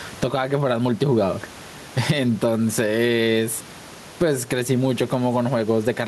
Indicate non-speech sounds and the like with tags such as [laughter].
tocaba que fueran multijugador. [laughs] Entonces, pues crecí mucho como con juegos de